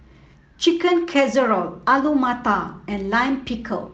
Chicken Casserole Alu Matar and Lime Pickle